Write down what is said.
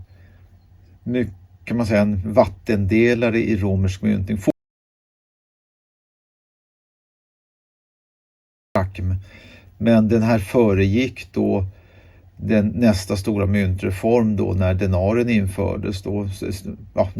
kan man säga en vattendelare i romersk myntning. didrakm men den här föregick då den nästa stora myntreform då när denaren infördes då, ja,